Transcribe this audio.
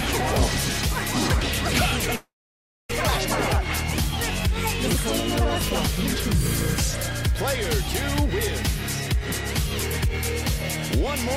more